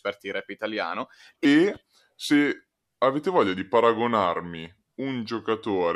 esperti di rap italiano, e se avete voglia di paragonarmi un giocatore,